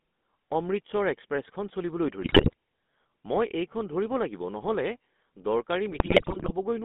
অমৃতসৰ এক্সপ্ৰেছখন চলিবলৈ ধৰিছে। মই এইখন ধৰিব লাগিব নহ’লে দৰকাৰী মিটিং এখন পাবগৈ